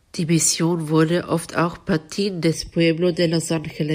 Die Mission wurde oft auch die „Patin des Pueblo de Los Angeles“